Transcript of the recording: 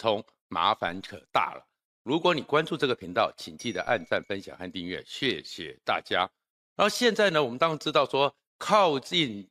聪麻烦可大了。如果你关注这个频道，请记得按赞、分享和订阅，谢谢大家。然后现在呢，我们当然知道说靠近